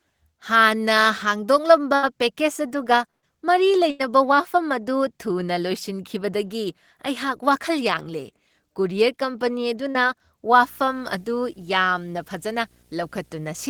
ꯍꯥꯟꯅ ꯍꯥꯡꯗꯣꯛꯂꯝꯕ ꯄꯦꯀꯦꯖ ꯑꯗꯨꯒ ꯃꯔꯤ ꯂꯩꯅꯕ ꯋꯥꯐꯝ ꯑꯗꯨ ꯊꯨꯅ ꯂꯣꯏꯁꯤꯟꯈꯤꯕꯗꯒꯤ ꯑꯩꯍꯥꯛ ꯋꯥꯈꯜ ꯌꯥꯡꯂꯦ ꯫ ꯀꯨꯔꯤꯌꯔ ꯀꯝꯄꯅꯤ ꯑꯗꯨꯅ ꯋꯥꯐꯝ ꯑꯗꯨ ꯌꯥꯝꯅ ꯐꯖꯅ ꯂꯧꯈꯠꯇꯨꯅ ꯁꯤꯟꯈꯤ